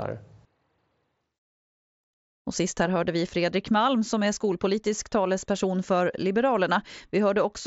här. Och sist här hörde vi Fredrik Malm som är skolpolitisk talesperson för Liberalerna. Vi hörde också